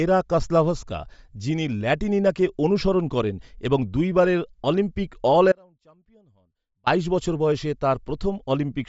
ভেরা Caslavska, যিনি ল্যাটিনিনাকে অনুসরণ করেন এবং দুইবারের অলিম্পিক অল বাইশ বছর বয়সে তাঁর প্রথম অলিম্পিক